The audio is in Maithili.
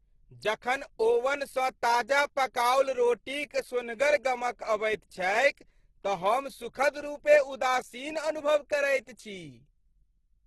जखन ओवनसँ ताजा पकाओल रोटीक सोन्हगर गमक अबैत छैक त हम सुखद रूपेँ उदासीन अनुभव करैत छी।